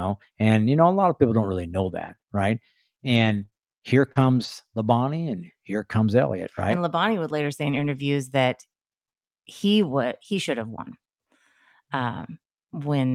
know. And you know, a lot of people don't really know that, right? And here comes Labonte, and here comes Elliott, right? And Labonte would later say in interviews that he would he should have won um, when